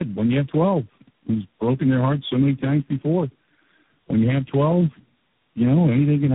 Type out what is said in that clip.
when you have 12, who's broken their hearts so many times before, when you have 12, you know, anything can